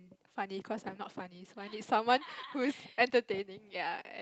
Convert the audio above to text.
funny is because I'm not funny so he's someone who's entertaining ya